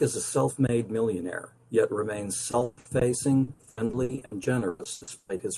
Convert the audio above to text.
is a self-made millionaire, yet remains self-effacing, friendly and generous despite his